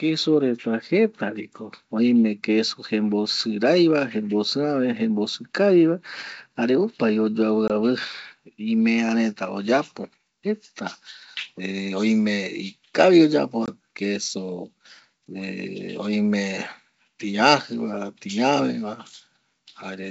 Keso reta jeta vi ko oime queso jembosɨ rai va, jembosɨ avë, jembosɨ kavi va jare opa vi oyoavɨ avɨ imea reta oyapo jeta oime ikavi oyapo va queso oime ti ajɨ va, ti ave va, jare